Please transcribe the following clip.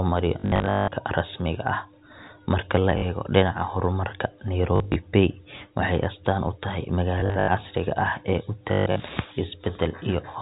mariyo nidaamka rasmiga ah. Marka la eego dhinaca horumarka, Nairobi Pay waxay astaan u tahay magaalada casriga ah ee u taagan isbeddel iyo